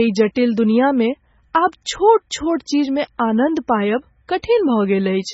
एहि जटिल दुनियामे आब छोट छोट चीजमे आनन्द पायब कठिन भऽ गेल अछि।